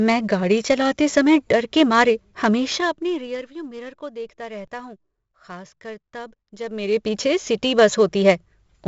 मैं गाड़ी चलाते समय डर के मारे हमेशा अपने रियर व्यू मिरर को देखता रहता हूँ, खासकर तब जब मेरे पीछे सिटी बस होती हैं।